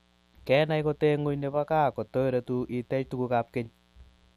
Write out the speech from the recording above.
kenai koteenguny nebo kaa katoretuu itech tukukab keny